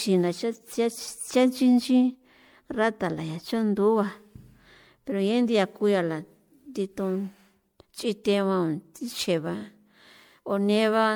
nchixina tsia tsia nchinchi rata la chancluba pero ya nthia kuyala nditun chiteaba thinchjeba o neban